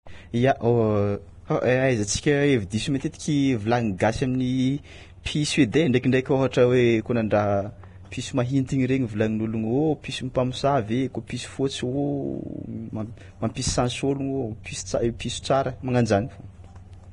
Ya ahaizantsika hevi-diso matetiky volagnin'ny gasy amin'ny piso edy ai ndraikitraiky ôhatra hoe kôa nandraha piso mahintigny regny volagnin'ôlogno: oh, pison'ny mpamosavy e kôa piso fôtsy ô mam- mampisy sens ôlôgno ô, piso ts- piso tsara magnan-jany.